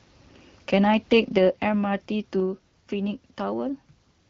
can I take the M R T to Phoenix Tower